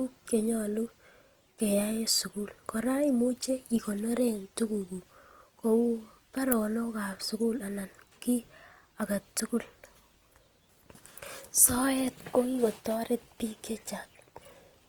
che nyolu keyai en sugul. Kora imuche ikoneren tugukuk kou baronok ab sugul anan kiy age tugul. SOet ko kigotoret biik che chang